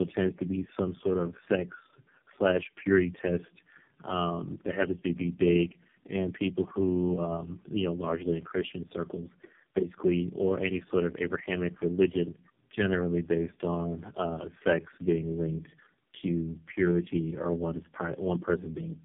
tends to be some sort of sex slash purity test um, that happens to be big and people who um, you know largely in christian circles basically or any sort of abrahamic religion generally based on uh, sex being linked to purity or one's part, one person being